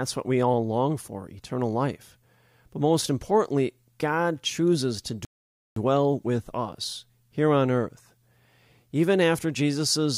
that's what we all long for eternal life. But most importantly, God chooses to dwell with us here on earth. Even after Jesus'